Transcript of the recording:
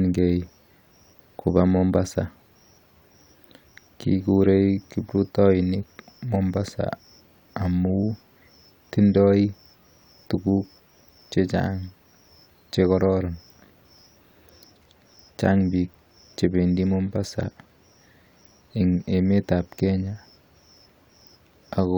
gee kopaa mombasa amun tinyee tuguuk chekararan ako chaang piik